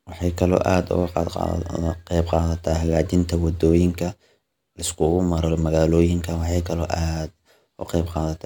waxaykale oo ay aad oga qeb qadataa hagaajinta wadoyinka liskugu maro magaalooyinka waxa kale oy ka qeb qadataa